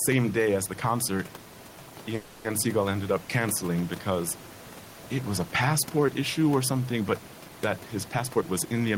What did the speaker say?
same day as the concert, Ian Siegel ended up canceling because it was a passport issue or something, but that his passport was in the